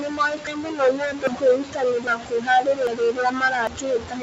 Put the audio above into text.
nĩ moĩkaine mũno nĩ ũndũ kwĩrutanĩria na kwĩhaarĩria rĩrĩa marathiĩ kĩhĩtahĩtano.